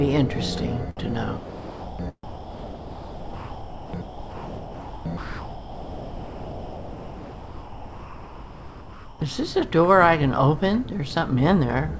be interesting to know. Is this a door I can open? There's something in there.